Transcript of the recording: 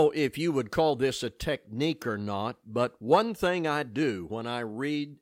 if you would call this a technique or not, but one thing I do when I read